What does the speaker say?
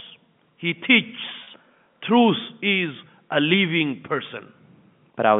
He teaches truth is a living person.